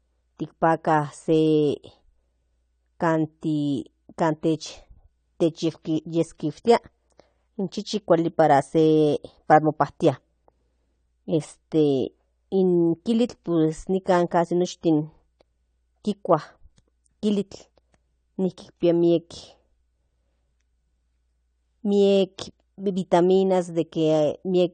Tikpaka se kantichyiskishtia nijki kuali para se momapajtia in kilitl nikan kasi noshtin kikua kilitil nijki pia miek vitaminas de que miek